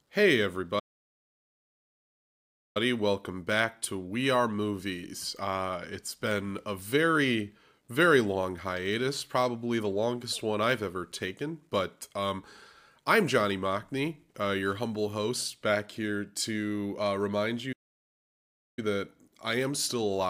Hey, everybody, welcome back to We Are Movies. Uh, it's been a very, very long hiatus, probably the longest one I've ever taken, but um, I'm Johnny Mocny, uh, your humble host, back here to uh, remind you that I am still